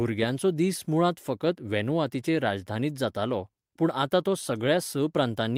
भुरग्यांचो दीस मुळांत फकत व्हॅनुआतुचे राजधानींत जातालो, पूण आतां तो सगळ्या स प्रांतांनी